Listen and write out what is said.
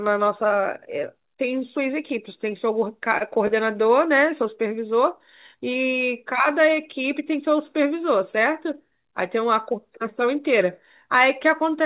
na nossa. é, Tem suas equipes, tem seu go- ca- coordenador, né? Seu supervisor, e cada equipe tem seu supervisor, certo? Aí tem uma coordenação inteira. Aí o que